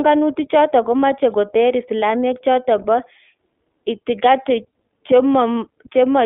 banganutik choton komache koter Islamiek choton bo itikati